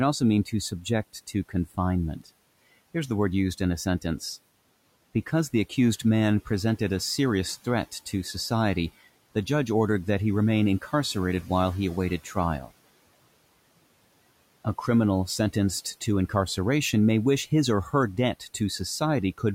also mean to subject to confinement. Here's the word used in a sentence. Because the accused man presented a serious threat to society, the judge ordered that he remain incarcerated while he awaited trial. A criminal sentenced to incarceration may wish his or her debt to society could